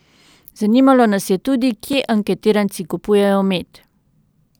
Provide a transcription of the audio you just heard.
Zanimalo nas je tudi, kje anketiranci kupujejo med.